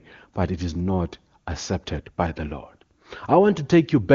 but it is not accepted by the Lord. I want to take you